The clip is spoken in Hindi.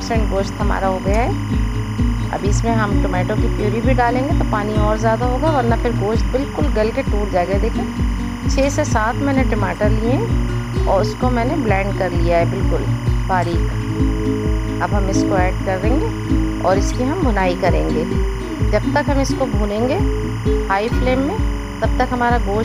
परसेंट गोश्त हमारा हो गया है अब इसमें हम टोमेटो की प्यूरी भी डालेंगे तो पानी और ज़्यादा होगा वरना फिर गोश्त बिल्कुल गल के टूट जाएगा देखिए छः से सात मैंने टमाटर लिए और उसको मैंने ब्लेंड कर लिया है बिल्कुल बारीक अब हम इसको ऐड कर देंगे और इसकी हम भुनाई करेंगे जब तक हम इसको भूनेंगे हाई फ्लेम में तब तक हमारा गोश्त